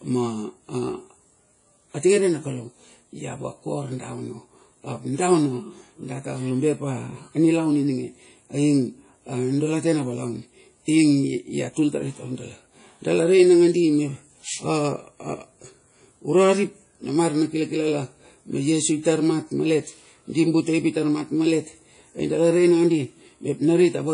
atinge ri na kalou ia vokor daono ap daono datar lumba pa nilaun ininge ing anundala tena valaun ing ia tul tari taur dala, dala mangadi mep a ura rip na mar na kilakilala me iesu itar mat malet di bute i ap i tar mat malet, ai dala rei nadi mep narit a